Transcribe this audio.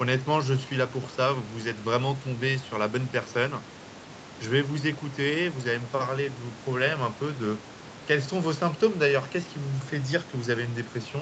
honnêtement, je suis là pour ça. Vous êtes vraiment tombé sur la bonne personne. Je vais vous écouter. Vous allez me parler de vos problèmes, un peu de quels sont vos symptômes d'ailleurs. Qu'est-ce qui vous fait dire que vous avez une dépression?